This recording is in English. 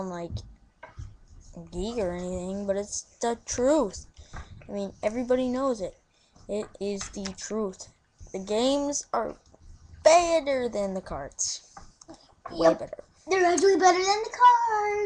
like geek or anything, but it's the truth. I mean, everybody knows it. It is the truth. The games are better than the cards. Way yep. better. They're actually better than the